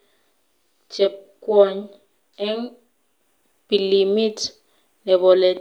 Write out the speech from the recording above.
chepkwony eng' pilimit nebolet